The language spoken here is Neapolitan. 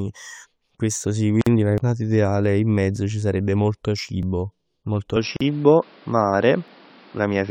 Questo sì. Quindi 'a jurnat ideale in mezzo ci sarebbe molto cibo. Molto cibo, mare, la mia